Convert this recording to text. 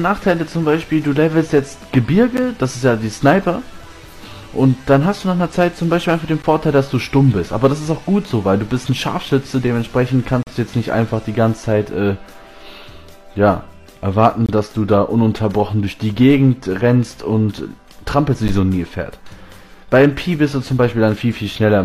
Nachteile, zum Beispiel, du levelst jetzt Gebirge, das ist ja die Sniper, und dann hast du nach einer Zeit zum Beispiel einfach den Vorteil, dass du stumm bist. Aber das ist auch gut so, weil du bist ein Scharfschütze, dementsprechend kannst du jetzt nicht einfach die ganze Zeit, äh, ja, erwarten, dass du da ununterbrochen durch die Gegend rennst und trampelst du wie so ein Nilpferd. Beim Pi bist du zum Beispiel dann viel, viel schneller